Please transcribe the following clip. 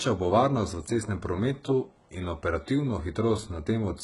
bo varnost v cestnem prometu in operativno hitrost na tem